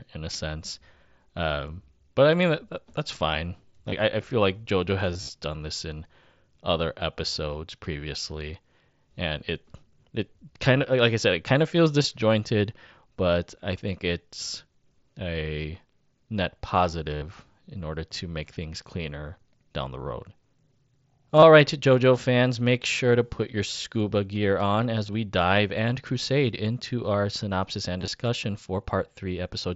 in a sense. Um, but I mean, that, that, that's fine. Like, I, I feel like JoJo has done this in other episodes previously, and it it kind of like I said, it kind of feels disjointed, but I think it's a net positive in order to make things cleaner down the road. All right, JoJo fans, make sure to put your scuba gear on as we dive and crusade into our synopsis and discussion for Part 3, Episode